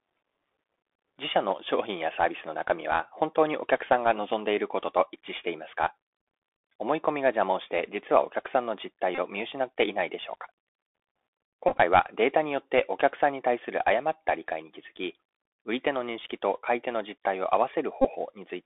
自社の商品やサービスの中身は本当にお客さんが望んでいることと一致していますか思い込みが邪魔をして実はお客さんの実態を見失っていないでしょうか今回はデータによってお客さんに対する誤った理解に気づき、売り手の認識と買い手の実態を合わせる方法につい